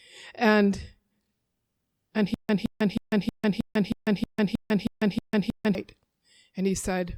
And and he kite. And he said,